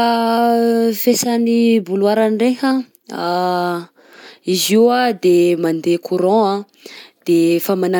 Fomba fiasan'ny bouilloire ndraika, izy io anh de mandeha courant anh, de famanana